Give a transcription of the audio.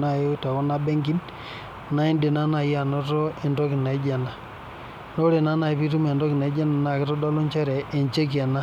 tekuna benkin naa edim naaji anoto entoki naijio ena naa tenitum naaji entoki naijio ena naa kitodolu Ajo echeki ena